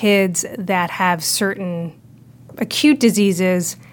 kids that have certain acute diseases